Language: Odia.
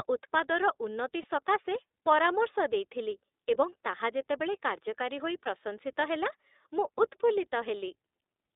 ଉତ୍ପାଦର ଉନ୍ନତି ସକାଶେ ପରାମର୍ଶ ଦେଇଥିଲି ଏବଂ ତାହା ଯେତେବେଳେ କାର୍ଯ୍ୟକାରୀ ହୋଇ ପ୍ରଶଂସିତ ହେଲା, ମୁଁ ଉତ୍‌ଫୁଲ୍ଲିତ ହେଲି।